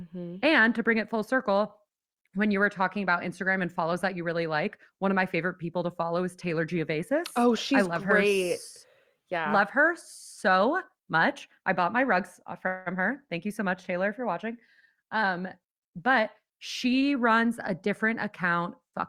Mm-hmm. And to bring it full circle, when you were talking about Instagram and follows that you really like, one of my favorite people to follow is Taylor Giavasis. Oh, she's I love great. her. Yeah. Love her so much. I bought my rugs uh, from her. Thank you so much, Taylor, if you're watching. Um, but she runs a different account. Fuck,